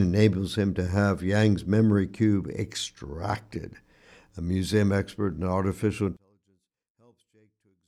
enables him to have Yang's memory cube extracted. A museum expert in artificial intelligence helps Jake to